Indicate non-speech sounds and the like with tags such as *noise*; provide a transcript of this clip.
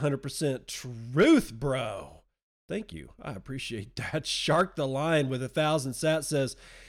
100% truth, bro. Thank you. I appreciate *laughs* that. Shark the Lion with a thousand sat says,